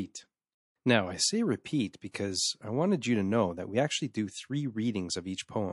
repeat. Now, I say repeat because I wanted you to know that we actually do three readings of each poem,